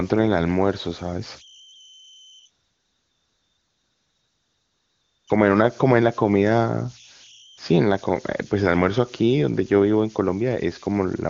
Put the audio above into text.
pronto en el almuerzo, ¿sabes? Como en una, como en la comida, sí, en la, co- eh, pues el almuerzo aquí donde yo vivo en Colombia es como la